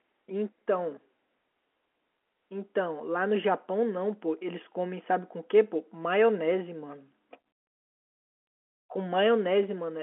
Então, então, lá no Japão não, pô. Eles comem, sabe com o quê, pô? Maionese, mano. Com maionese, mano.